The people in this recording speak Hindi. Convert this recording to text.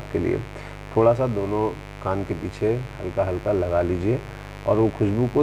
आपके लिए थोड़ा सा दोनों कान के पीछे हल्का हल्का लगा लीजिए और वो खुशबू को